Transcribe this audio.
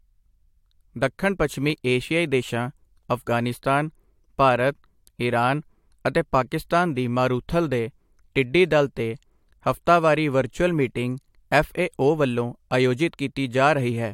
ਦੱਖਣ ਪੱਛਮੀ ਏਸ਼ੀਆਈ ਦੇਸ਼ਾਂ ਅਫਗਾਨਿਸਤਾਨ, ਭਾਰਤ, ਈਰਾਨ ਅਤੇ ਪਾਕਿਸਤਾਨ ਦੀ ਮਾਰੂਥਲ ਦੇ ਟਿੱਡੀ ਦਲ ਤੇ ਹਫਤਾਵਾਰੀ ਵਰਚੁਅਲ ਮੀਟਿੰਗ ਐਫਏਓ ਵਲੋਂ ਆਯੋਜਿਤ ਕੀਤੀ ਜਾ ਰਹੀ ਹੈ।